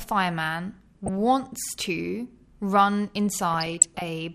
fireman wants to run inside a